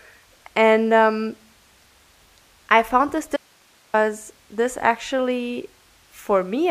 And um, I found this different because this actually, for me